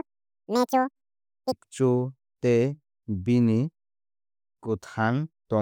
Machu Picchu tei bini kwthang